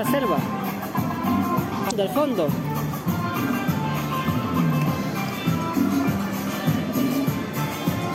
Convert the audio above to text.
selva. fondo, al fondo.